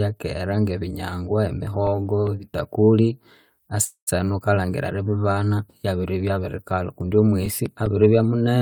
kera nge binyangwa, emihogo, ebithakulhi, asahenu wukalhangira eribibana iyabiri iryabirikalha kundi omwisi abiribya munene.